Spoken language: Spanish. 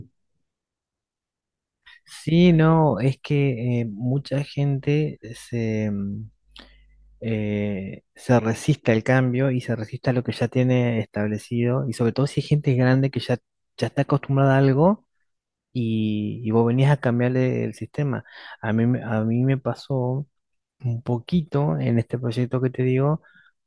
sí, no, es que eh, mucha gente se, mm, eh, se resiste al cambio y se resiste a lo que ya tiene establecido, y sobre todo si hay gente grande que ya, ya está acostumbrada a algo y, y vos venías a cambiarle el sistema. A mí, me- a mí me pasó. un poquito en este proyecto que te digo,